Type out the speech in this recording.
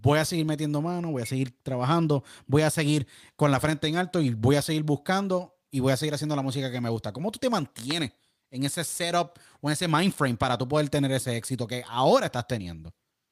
voy a seguir metiendo mano, voy a seguir trabajando, voy a seguir con la frente en alto y voy a seguir buscando y voy a seguir haciendo la música que me gusta. ¿Cómo tú te mantienes en ese setup o en ese mind frame para tú poder tener ese éxito que ahora estás teniendo?